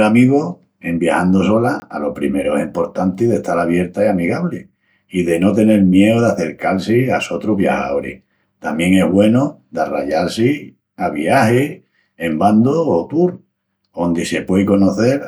amigus en viajandu sola, alo primeru es emportanti d'estal abierta i amigabli, i de no tenel miéu d'acercal-si a sotrus viajaoris. Tamién es güenu d'arrayal-si a viagis en bandu o tours, ondi se puei conocel